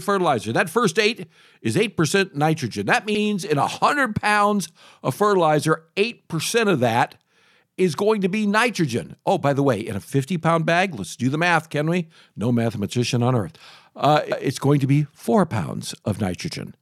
fertilizer. That first eight is 8% nitrogen. That means in 100 pounds of fertilizer, 8% of that is going to be nitrogen. Oh, by the way, in a 50 pound bag, let's do the math, can we? No mathematician on earth. Uh, it's going to be four pounds of nitrogen